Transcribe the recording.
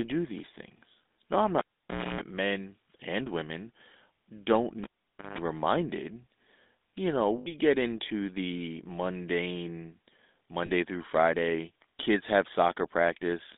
do these things. Now, I'm not that men and women don't reminded. You know, we get into the mundane Monday through Friday. Kids have soccer practice,